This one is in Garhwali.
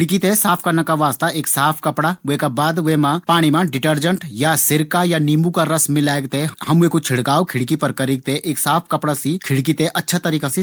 खिड़की थें साफ करना का वास्ता पाणी मा डिटेर्जेंट या सिरका या निम्बू का रस कू छिड़काव खिड़की मा करीक थें वी थें साफ कपड़ा से साफ करी